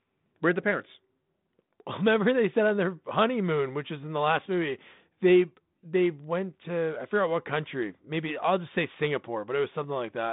where are the parents? Remember they said on their honeymoon, which was in the last movie, they they went to I forgot what country. Maybe I'll just say Singapore, but it was something like that.